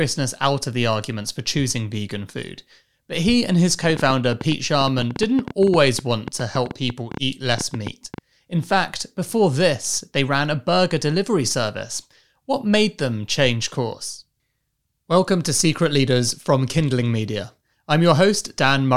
seriousness out of the arguments for choosing vegan food. But he and his co founder, Pete Sharman, didn't always want to help people eat less meat. In fact, before this, they ran a burger delivery service. What made them change course? Welcome to Secret Leaders from Kindling Media. I'm your host, Dan